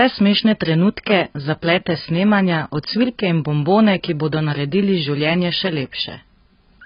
smešne trenutke, zaplete s snemanja, ocvirke in bonbone, ki bodo naredili življenje še lepše!